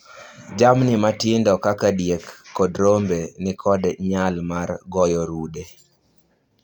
Jamni matindo kaka diek kod rombe nikod nyalo mar goyo rude.